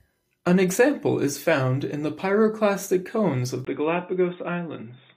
An example is found in the pyroclastic cones of the Galapagos Islands.